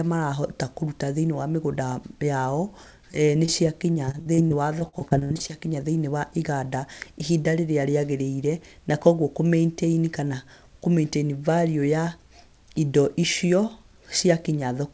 marahota gũkorwo makĩruta thĩiniĩ wa mĩgũnda yao ee nĩ cia kinya thĩiniĩ wa thoko kana nĩ cia kinya thĩiniĩ wa iganda ihinda rĩrĩa rĩagĩrĩire na kũoguo kũmĩintaini kana kũmaitaini value ya indo icio cia kinya